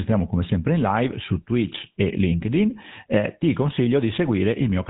registriamo come sempre in live su Twitch e LinkedIn, eh, ti consiglio di seguire il mio